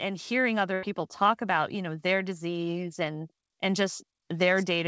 and hearing other people talk about, you know, their disease and and just their day-to-day